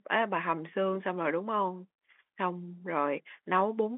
à, bà hầm xương xong rồi đúng không xong rồi nấu 4